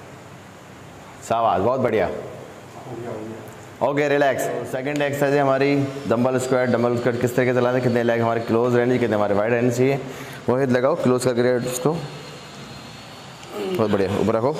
शाबाश बहुत बढ़िया ओके रिलैक्स सेकंड एक्सरसाइज है हमारी डम्बल स्क्वायर डम्बल स्क्वायर किस तरीके से लाने कितने लेग हमारे क्लोज रहने कितने हमारे वाइड रहने चाहिए वो लगाओ क्लोज करके रेड उसको बहुत बढ़िया ऊपर रखो